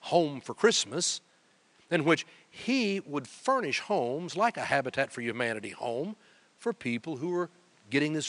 Home for Christmas, in which he would furnish homes like a Habitat for Humanity home for people who were getting this